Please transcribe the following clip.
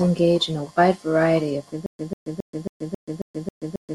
engage in a wide variety of religious